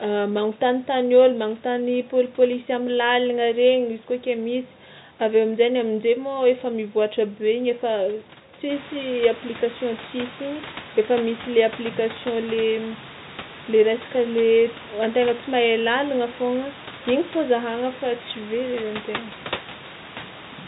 magnontanintany ôlo, magnontany pôlipôlisy am'làlagna regny izy kôa ke misy avy eo amin-jainy amin-jay moa efa mivoàtra be iny efa tsisy application tsisy igny efa misy le application le le resaka le an-tegna tsy mahay làlagna foagna igny fao zahagna fa tsy very ery an-tegna.